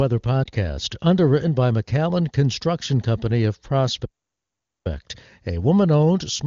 Weather Podcast, underwritten by McAllen Construction Company of Prospect, a woman owned